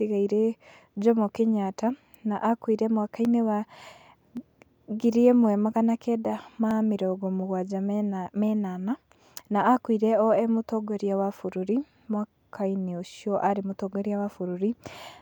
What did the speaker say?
mũtigairĩ Jomo Kenyatta na akuire mwaka-inĩ wa ngiri ĩmwe magana kenda ma mĩrongo mũgwanja menana, na akuire o e mũtongoria wa bũrũri mwaka-inĩ ũcio, arĩ mũtongoria wa bũrũri.